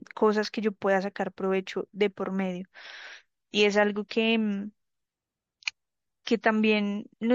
cosas que yo pueda sacar provecho de por medio. Y es algo que... mm, que también no